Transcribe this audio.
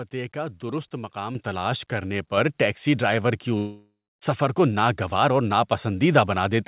پتے کا درست مقام تلاش کرنے پر ٹیکسی ڈرائیور کی سفر کو ناگوار اور ناپسندیدہ بنا دیتی